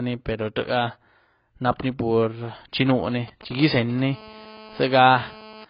pero ryiéáh nap´ni pur chiën, chi gyiezyën zegaa